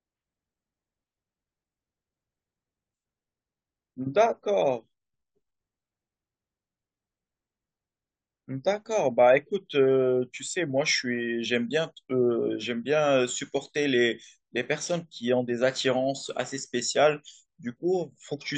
D'accord. D'accord, bah écoute, euh, tu sais, moi je suis, j'aime bien, euh, j'aime bien euh, supporter les, les personnes qui ont des attirances assez spéciales. Du coup, faut que tu